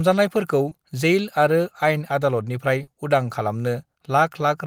हमजानायफोरखौ जेइल आरो आइन आदलतनिफ्राय उदां खालामनों लाख लाख